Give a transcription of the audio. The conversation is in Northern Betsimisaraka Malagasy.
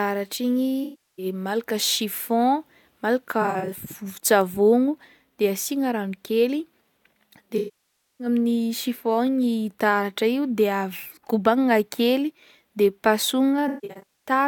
taratra igny malaka chiffon, malaka vovon-tsavôgno de asiagna ranokely de amin'ny chiffon igny i taratra io de avy kobagnina kely de pasohina de atapy